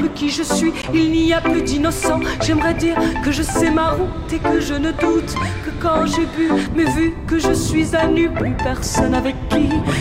plus qui je suis. Il n'y a plus d'innocent. J'aimerais dire que je sais ma route et que je ne doute que quand j'ai bu. Mais vu que je suis à nu, plus personne avec qui